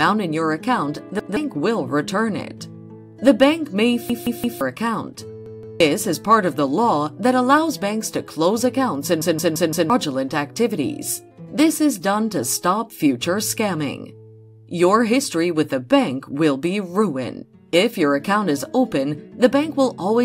amount in your account, the bank will return it. The bank may freeze your account. This is part of the law that allows banks to close accounts involved in fraudulent activities. This is done to stop future scamming. Your history with the bank will be ruined. If your account is open, the bank will always